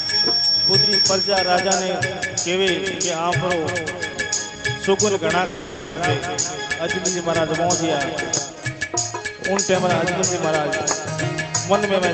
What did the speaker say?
केवे के आप सुकुल घना थे अजमेर जी महाराज मोदिया उन टाइम अजमेर जी महाराज मन में मैं